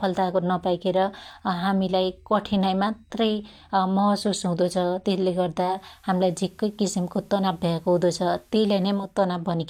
सफलताको नपाईखेर हामिलाई कठनाई मात्रै अमहशुस हुदो छ तेल्ले गर्दो हाम्लाई झिक्कै किसिमको तनाब भयाको हुदो छ, त्यइलाई नै मु तनाब भनिखेर